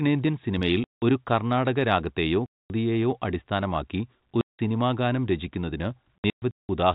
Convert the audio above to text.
ദക്ഷിണേന്ത്യൻ സിനിമയിൽ, ഒരു കർണാടക രാഗത്തെയോ കൃതിയേയോ അടിസ്ഥാനമാക്കി ഒരു സിനിമാ ഗാനം രചിക്കുന്നതിന് നിരവധി